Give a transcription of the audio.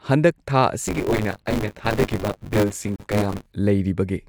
ꯍꯟꯗꯛ ꯊꯥ ꯑꯁꯤꯒꯤ ꯑꯣꯏꯅ ꯑꯩꯅ ꯊꯥꯗꯒꯤꯕ ꯕꯤꯜꯁꯤꯡ ꯀꯌꯥꯝ ꯂꯩꯔꯤꯕꯒꯦ